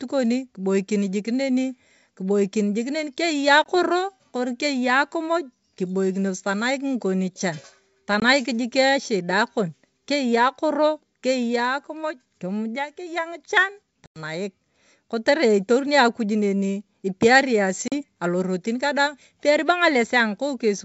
koni kiboikin jik neni. kiboikin jik neni keyee akoro ori keyei akumuj kiboikinos tanaik ng'ichon cham tanaik jik eshida kon keyea akoro. keyea akumuj kimuja keyea ng'ichan tanaik kotere. itoruni akuj neni kipeari esi ang'irotin kadaana piaribo ng'alesi ang'akokes